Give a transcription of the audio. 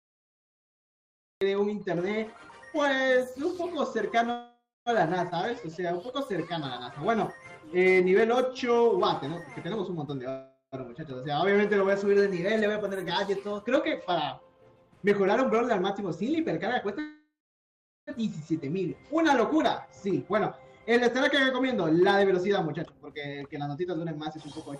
requiere un internet pues un poco cercano a la NASA, ¿sabes? O sea, un poco cercano a la NASA. Bueno, eh, nivel 8 guate ¿no? Que tenemos un montón de oro, muchachos. O sea, obviamente lo voy a subir de nivel, le voy a poner gadgets, todo. Creo que para mejorar un brawler al máximo sin la hipercarga cuesta 17.000. ¡Una locura! Sí, bueno. El estará que recomiendo, la de velocidad, muchachos, porque que las notitas duren más es un poco